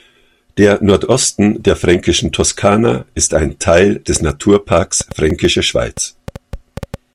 Der Nordosten der Fränkischen Toskana ist ein Teil des Naturparks Fränkische Schweiz.